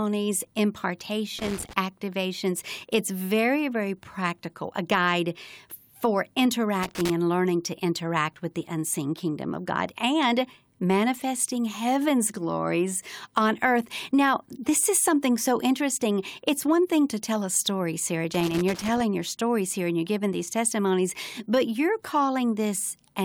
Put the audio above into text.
impartations, activations. It's very, very practical, a guide for interacting and learning to interact with the unseen kingdom of God and manifesting heaven's glories on earth. Now, this is something so interesting. It's one thing to tell a story, Sarah Jane, and you're telling your stories here and you're giving these testimonies, but you're calling this